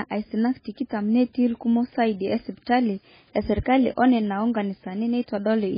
aisinak tikitam netii irkumok saidi isipitalini esirkali oo nena oonkanisani neitodolu